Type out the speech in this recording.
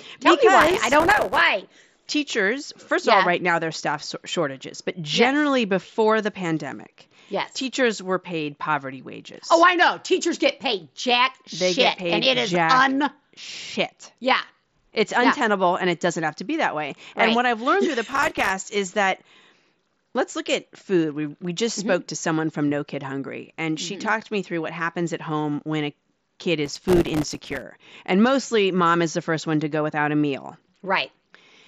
tell because me why I don't know why teachers first of all right now there's staff so- shortages, but generally yes. before the pandemic Yes. Teachers were paid poverty wages. Oh, I know. Teachers get paid jack they shit. Get paid and it is un shit. Yeah. It's untenable yeah. and it doesn't have to be that way. Right. And what I've learned through the podcast is that let's look at food. We we just mm-hmm. spoke to someone from No Kid Hungry and she mm-hmm. talked me through what happens at home when a kid is food insecure. And mostly mom is the first one to go without a meal. Right.